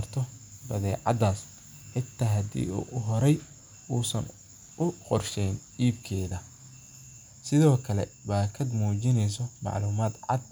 gadashada, mid mujineyso calamada